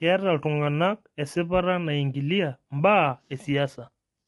Keeta ltung'ana esipata naingilia mbaa esiasa